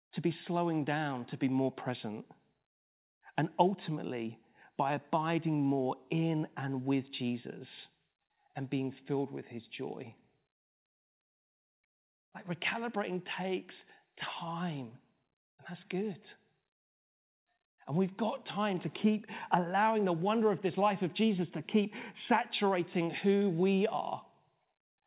to be slowing down, to be more present, and ultimately, by abiding more in and with Jesus and being filled with his joy. Like recalibrating takes time, and that's good. And we've got time to keep allowing the wonder of this life of Jesus to keep saturating who we are.